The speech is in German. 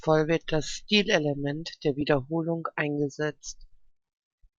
wird das Stilelement der Wiederholung eingesetzt.